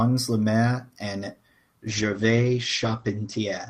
Lemerre and Gervais Charpentier.